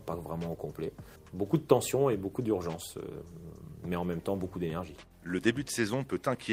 pas vraiment au complet. Beaucoup de tension et beaucoup d'urgence, mais en même temps beaucoup d'énergie. Le début de saison peut